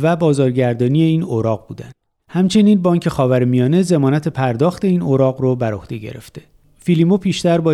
و بازارگردانی این اوراق بودند. همچنین بانک میانه زمانت پرداخت این اوراق رو بر عهده گرفته. فیلیمو پیشتر با